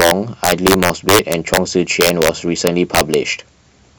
Wong Aidli Mosbit and Chong Tze Chien was recently published